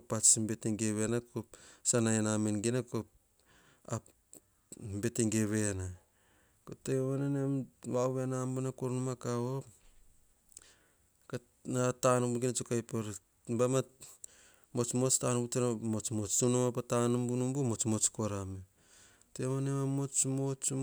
Kopats bete gevena. Sana ena engena ko aff bete gevena. Tevoanasveni nan ove anabava. Kor noma ka op. Baim amutsmuts tanubunubu tsara mutsmuts tsun ma pata nubunubu ka mutsmuts korame. Mutsmuts